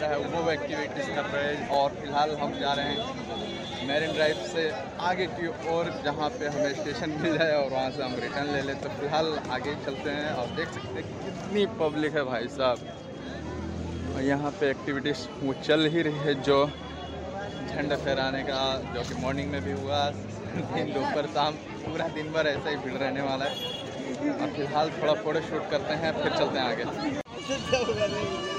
है वो एक्टिविटीज़ कर रहे हैं और फिलहाल हम जा रहे हैं मेरिन ड्राइव से आगे की ओर जहाँ पे हमें स्टेशन मिल जाए और वहाँ से हम रिटर्न ले लें तो फिलहाल आगे चलते हैं और देख सकते हैं कितनी पब्लिक है भाई साहब और यहाँ पे एक्टिविटीज़ वो चल ही रही है जो झंडा फहराने का जो कि मॉर्निंग में भी हुआ दिन दोपहर शाम पूरा दिन भर ऐसा ही भीड़ रहने वाला है और फिलहाल थोड़ा फोटो शूट करते हैं फिर चलते हैं आगे चुके हैं